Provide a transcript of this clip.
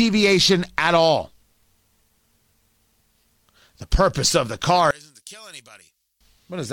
deviation at all. The purpose of the car isn't to kill anybody. What does